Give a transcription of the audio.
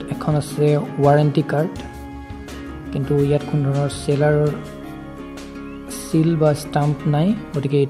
এখন আছে warranty card কিন্তু ইয়াত কোনো ধৰণৰ চেলাৰৰ চিল বা ষ্টাম্প নাই গতিকে